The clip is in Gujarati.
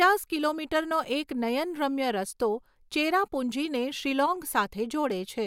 કિલોમીટરનો એક નયનરમ્ય રસ્તો ચેરાપુંજીને શિલોંગ સાથે જોડે છે.